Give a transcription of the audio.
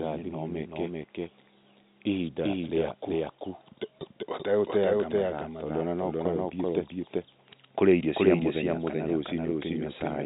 thimũ-inĩ nomeke ihinda rĩaku ũtegũteanga mathaa tondu noũkorwo ũthiĩte kũrĩa irio cia mũthenya kana rũcinĩ ũkĩnyũa